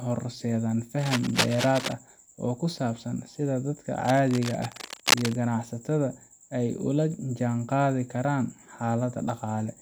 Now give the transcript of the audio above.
horseedaan faham dheeraad ah oo ku saabsan sida dadka caadiga ah iyo ganacsatada ay ula jaan qaadi karaan xaaladda dhaqaale.